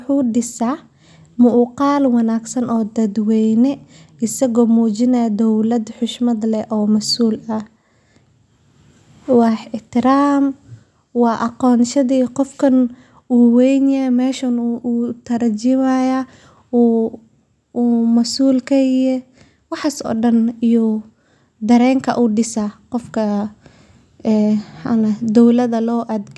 halka kuwa